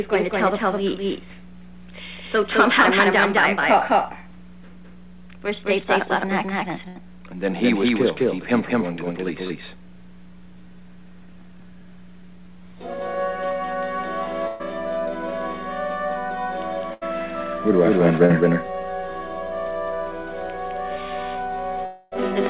he was going to tell the police. So Trump had him run down by a car. First, Dave thought it was an accident. And then he was killed to keep him from going to the police. Where do I find Renner? Lives